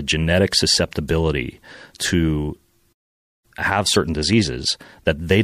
genetic susceptibility to have certain diseases that they